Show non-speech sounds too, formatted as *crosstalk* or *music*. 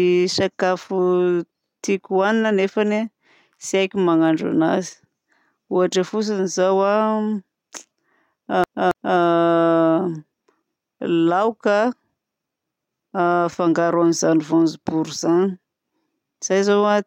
sakafo tiako ohanina nefany tsy haiko ny mahando agnazy. Ohatra fotsiny zao a *hesitation* laoka hafangaro an'izany voanjobory izany izay zao a